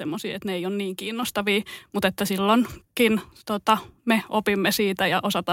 semmoisia, että ne ei ole niin kiinnostavia, mutta että silloinkin tota, me opimme siitä ja osataan